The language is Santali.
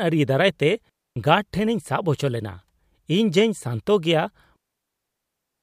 ᱟᱹᱨᱤ ᱫᱟᱨᱟᱭᱛᱮ ᱜᱟᱨᱰ ᱴᱷᱮᱱᱤᱧ ᱥᱟᱵ ᱦᱚᱪᱚ ᱞᱮᱱᱟ ; ᱤᱧ ᱡᱮᱧ ᱥᱟᱱᱛᱚ ᱜᱮᱭᱟ ᱱᱤᱥᱛᱟᱹᱨ